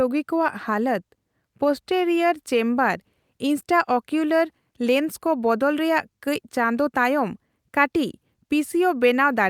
ᱨᱳᱜᱤᱠᱚᱭᱟᱜ ᱦᱟᱞᱚᱛ, posterior chamber intraocular ᱞᱮᱸᱱᱥᱠᱚ ᱵᱚᱫᱚᱞ ᱨᱮᱭᱟᱜ ᱠᱟᱹᱪ ᱪᱟᱸᱫᱳ ᱛᱟᱭᱚᱢ ᱠᱟᱹᱴᱤᱪ ᱯᱤᱥᱤᱳ ᱵᱮᱱᱟᱣ